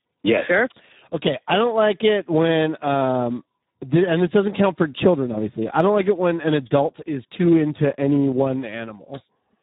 yes sure okay i don't like it when um th- and this doesn't count for children obviously i don't like it when an adult is too into any one animal